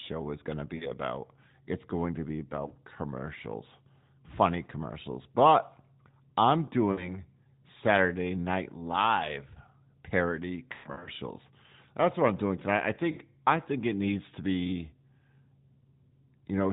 show is going to be about, it's going to be about commercials, funny commercials. But I'm doing Saturday Night Live parody commercials. That's what I'm doing tonight. I think I think it needs to be you know,